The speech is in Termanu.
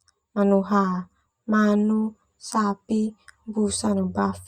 Manu ha, manu, sapi, busa, no bafi.